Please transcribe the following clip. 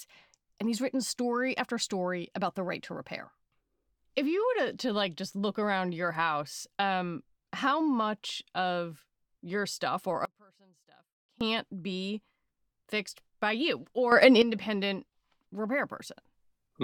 and he's written story after story about the right to repair. If you were to, to like just look around your house, um, how much of your stuff or a can't be fixed by you or an independent repair person?